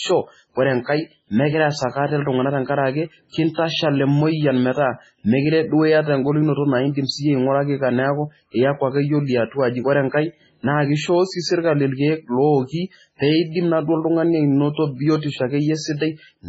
olosho . ore enkae meekure easaki ate iltung'anak tenkaraki kintashal emoyian metaa meekure duo iyata enkolunoto naa indim aing'uraki kewon neaaku iyaku ake iyie ole atu aji ore enkae naa keishoyo sii sirkali irkeek looki pee indimnaa duo oltung'ani biotisho ake iyie sidai